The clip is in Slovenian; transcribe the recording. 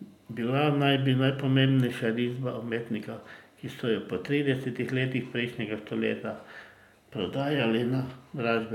Bila naj bi najpomembnejša risba umetnika, ki so jo po tridesetih letih prejšnjega stoletja prodajali na dražbi.